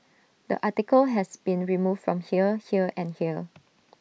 the article has been removed from here here and here